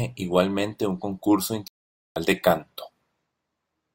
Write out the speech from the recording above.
igualmente un concurso internacional de canto.